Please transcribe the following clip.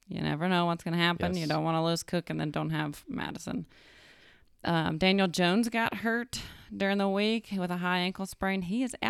you never know what's going to happen. Yes. You don't want to lose Cook and then don't have Mattison. Um, Daniel Jones got hurt during the week with a high ankle sprain. He is